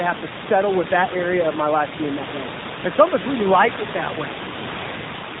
to have to settle with that area of my life being that way. And some of us we like it that way.